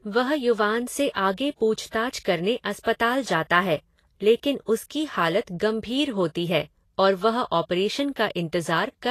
वह युवान से आगे पूछताछ करने अस्पताल जाता है, लेकिन उसकी हालत गंभीर होती है और वह ऑपरेशन का इंतजार